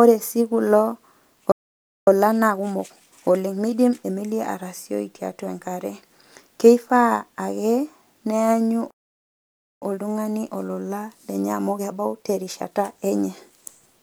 ore si kulo olan na kumok oleng. Midim emeli atasioi tiatua enkare. Kifaa ake, neanyu oltung'ani olola lenye amu kebau terishata enye.